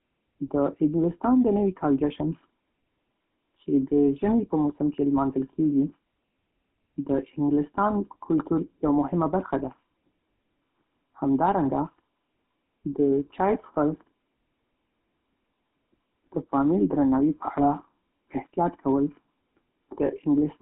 د انګلستان د نوي کال جشن، چې د ژمي په موسم کې لمانځل کېږي، د انګلستان کلتور یوه مهمه برخه ده. همدارنګه، د چای څښل، د فامیل درناوی په اړه احتیاط کول د انګلستان